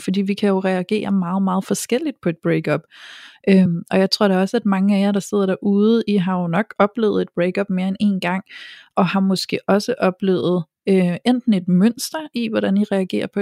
fordi vi kan jo reagere meget, meget forskelligt på et breakup. Øhm, og jeg tror da også, at mange af jer, der sidder derude, I har jo nok oplevet et breakup mere end en gang, og har måske også oplevet øh, enten et mønster i, hvordan I reagerer på